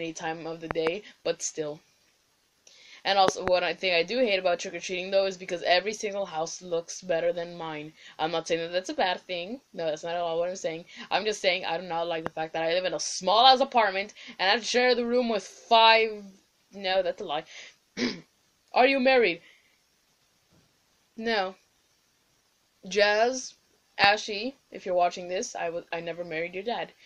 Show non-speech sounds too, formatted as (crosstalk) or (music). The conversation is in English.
any time of the day, but still. And also, one thing I do hate about trick or treating though is because every single house looks better than mine. I'm not saying that that's a bad thing. No, that's not at all what I'm saying. I'm just saying I do not like the fact that I live in a small ass apartment and I have to share the room with five. No, that's a lie. (clears throat) Are you married? No. Jazz, Ashy, if you're watching this, I I never married your dad.